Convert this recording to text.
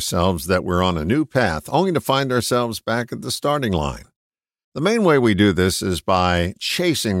ourselves that we're on a new path only to find ourselves back at the starting line? The main way we do this is by chasing